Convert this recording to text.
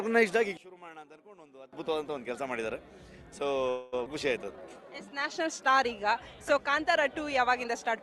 organised ಈಗ ಶುರು ಮಾಡೋಣ ಅಂತ ಅಂದ್ಕೊಂಡು ಒಂದು ಅದ್ಭುತವಾದಂಥ ಒಂದು ಕೆಲಸ ಮಾಡಿದ್ದಾರೆ ಸೊ ಖುಷಿ ಆಯ್ತು ಎಸ್ ನ್ಯಾಷನಲ್ ಸ್ಟಾರ್ ಈಗ ಸೊ ಕಾಂತಾರ ಟು ಯಾವಾಗಿಂದ ಸ್ಟಾರ್ಟ್